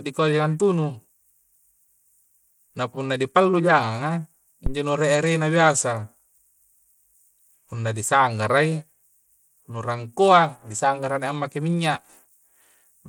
dikuai antunu na punna di pallu jangang a injo nu re ere na biasa punna di sanggara i nu rangkoa' ni sanggara na ammake minya